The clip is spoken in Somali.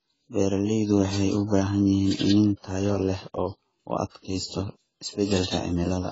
Beeralaydu waxay u baahan yihiin iniin tayo leh oo u adkaysta isbeddelka cimilada.